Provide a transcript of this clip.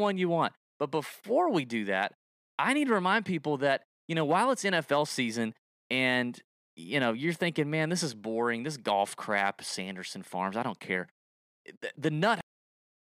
you want. But before we do that, I need to remind people that you know, while it's NFL season and, you know, you're thinking, man, this is boring. This golf crap, Sanderson Farms, I don't care. Eh, the, the Nut